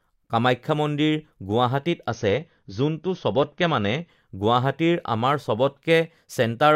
কামাখ্যা মন্দিৰ, গুৱাহাটীত আছে যোনটো চবতকে মানে গুৱাহাটীৰ আমাৰ চবতকে চেন্টাৰ